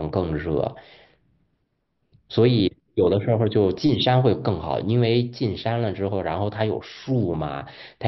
像更热，所以有的时候就进山会更好，因为进山了之后，然后它有树嘛，它